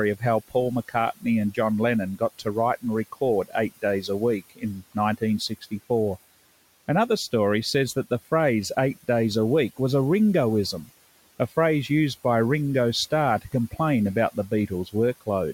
of how Paul McCartney and John Lennon got to write and record eight days a week in 1964. Another story says that the phrase eight days a week was a Ringoism, a phrase used by Ringo Starr to complain about the Beatles' workload.